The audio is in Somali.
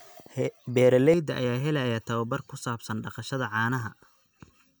Beeralayda ayaa helaya tababar ku saabsan dhaqashada caanaha.